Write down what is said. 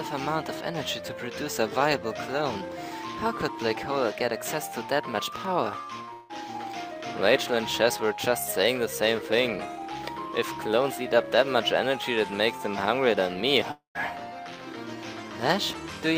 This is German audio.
amount of energy to produce a viable clone. How could Black Hole get access to that much power? Rachel and Chess were just saying the same thing. If clones eat up that much energy that makes them hungrier than me, her. Ash, do you